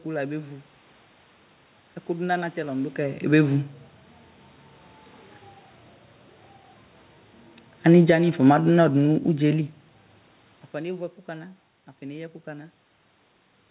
ɛbevʋ ɛkʋdʋ nʋ anatsɛ la ɔnidʋkɛ ɛbevʋ anidzani nifɔna dʋna ʋdzɛli afɔnevʋ ɛkʋ kana afɔneyi ɛku kana